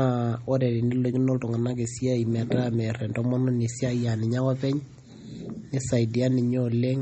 naa ore teniloikino iltung'anak esiai metaa meer entomononi esiai aninye ake openy, nisaidia ninye oleng'